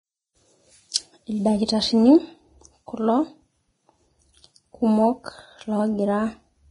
Ildakitarini kulo kumok loogira